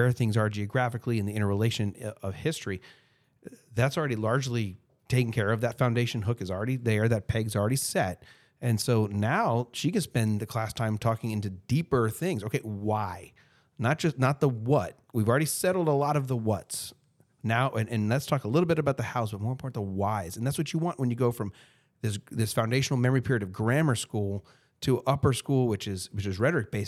things are geographically and the interrelation uh, of history, that's already largely taken care of. That foundation hook is already there, that peg's already set. And so now she can spend the class time talking into deeper things. Okay, why? Not just not the what. We've already settled a lot of the what's. Now and, and let's talk a little bit about the hows, but more important the whys. And that's what you want when you go from this this foundational memory period of grammar school to upper school, which is which is rhetoric based,